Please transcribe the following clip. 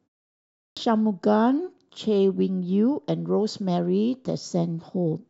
Shanmugam Chay Weng Yew and Rosemary Tessensohn